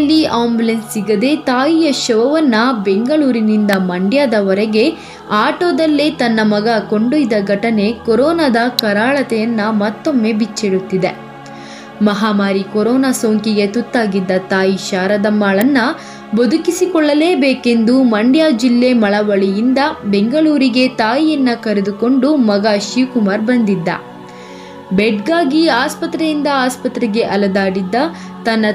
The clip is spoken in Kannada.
ಆಂಬ್ಯುಲೆನ್ಸ್ ಸಿಗದೆ ತಾಯಿಯ ಶವವನ್ನು ಬೆಂಗಳೂರಿನಿಂದ ಮಂಡ್ಯದವರೆಗೆ ಆಟೋದಲ್ಲೇ ತನ್ನ ಮಗ ಕೊಂಡೊಯ್ದ ಘಟನೆ ಕೊರೋನಾದ ಕರಾಳತೆಯನ್ನು ಮತ್ತೊಮ್ಮೆ ಬಿಚ್ಚಿಡುತ್ತಿದೆ ಮಹಾಮಾರಿ ಕೊರೋನಾ ಸೋಂಕಿಗೆ ತುತ್ತಾಗಿದ್ದ ತಾಯಿ ಶಾರದಮ್ಮಾಳನ್ನ ಬದುಕಿಸಿಕೊಳ್ಳಲೇಬೇಕೆಂದು ಮಂಡ್ಯ ಜಿಲ್ಲೆ ಮಳವಳಿಯಿಂದ ಬೆಂಗಳೂರಿಗೆ ತಾಯಿಯನ್ನ ಕರೆದುಕೊಂಡು ಮಗ ಶಿವಕುಮಾರ್ ಬಂದಿದ್ದ ಬೆಡ್ಗಾಗಿ ಆಸ್ಪತ್ರೆಯಿಂದ ಆಸ್ಪತ್ರೆಗೆ ಅಲದಾಡಿದ್ದ ತನ್ನ